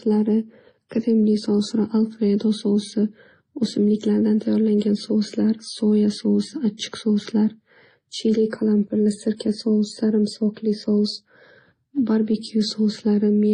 souslari, kremli souslar, alfredo sousi, o'simliklardan tayyorlangan souslar, soya sousi, achhiq souslar, chilikalampirli sirka sousi, sarimsoqli sous, barbekue souslar,